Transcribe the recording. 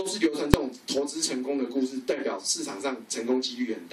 是流传这种投资成功的故事，代表市场上成功几率很大，